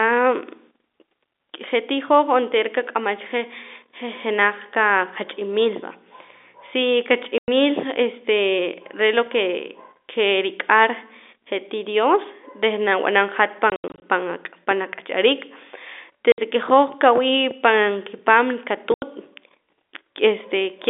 je'tii hopj onteera qak'amam cha je' je' jenaj qach'imiil va si qach'imiil este re' lo ke je' riqa'r je'tii dios reh nab'anam hat pan pan ak'achariik desde ke hoj kawii' pan kipaam qatuut este